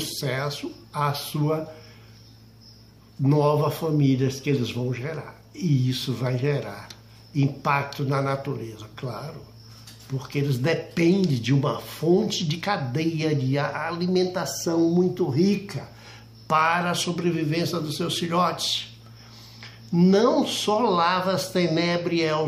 sucesso a sua nova família que eles vão gerar. E isso vai gerar impacto na natureza, claro porque eles dependem de uma fonte de cadeia de alimentação muito rica para a sobrevivência dos seus filhotes. Não só lavas tenebre é o